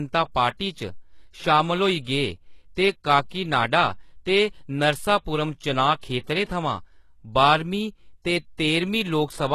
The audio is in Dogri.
जनता पार्टी च शामल होई गे ते काकीनाडा ते नरसापुरम चुनांऽ खेत्तरें थमां बारमीं ते तेरमीं लोकसभा